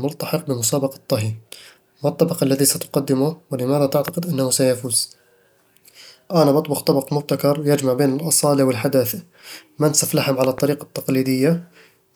ملتحق بمسابقة طهي. ما الطبق الذي ستقدمه؟ ولماذا تعتقد أنه سيفوز؟ أنا بطبخ طبق مبتكر يجمع بين الأصالة والحداثة: منسف لحم على الطريقة التقليدية،